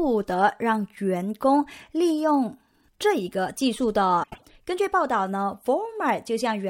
得让员工利用这一个技术的。根据报道呢，Forma 就向员